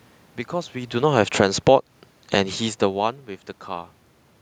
because we do not have transport and he's the one with the car